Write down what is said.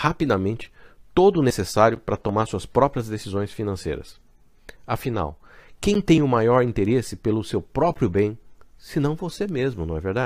rapidamente todo o necessário para tomar suas próprias decisões financeiras. Afinal, quem tem o maior interesse pelo seu próprio bem, senão você mesmo, não é verdade?